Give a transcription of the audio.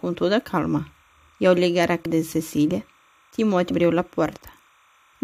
con toda calma y al llegar a de Cecilia, Timóteo abrió la puerta.